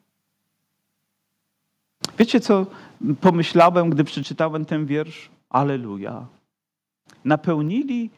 Wiecie, co pomyślałem, gdy przeczytałem ten wiersz? Aleluja. Napełnili